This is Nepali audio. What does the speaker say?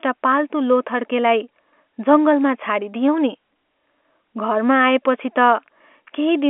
एउटा पाल्तु लोथर्केलाई जङ्गलमा छाडिदियौँ नि। घरमा आएपछि त केही